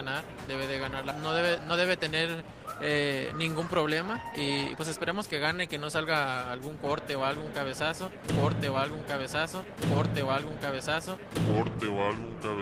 ganar, debe de ganar la no, debe, no debe tener eh, ningún problema y pues esperemos que gane, que no salga algún corte o algún cabezazo, corte o algún cabezazo, corte o algún cabezazo, corte o algún